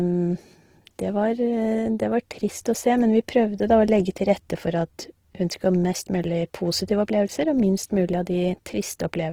det var Det var trist å se, men vi prøvde, da, å legge til rette for at hun skulle ha mest mulig positive opplevelser og minst mulig av de triste